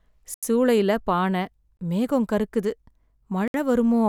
சூளையிலே பானை. மேகம் கருக்குது. மழை வருமோ?